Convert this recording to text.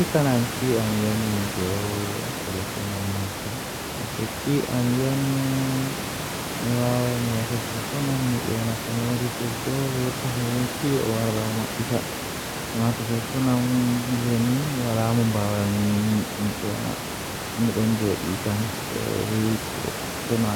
Jokkondir leydi garden ngal e sabu waɗtude ndiyam e hokkondir ko joom nde waawataa sabu ñaawoore. Njidi gasi, giɓɓe e maaɗaare ngal. Foti waawaa waɗude seed walla nde njidi leydi ngam eɗen. Waawataa haɓɓude baafal e sabu njiddude e ndiyam